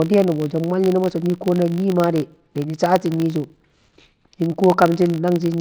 diyen nubu she mwal nyinu so nyi kuwo nanyi maa di nyi saatin nyiso nyi nkw kamshi nagshi